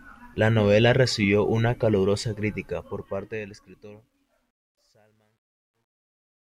La novela recibió una calurosa crítica por parte del escritor Salman Rushdie.